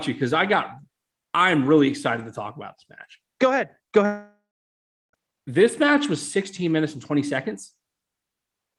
you because I got I'm really excited to talk about this match. Go ahead. Go ahead. This match was 16 minutes and 20 seconds.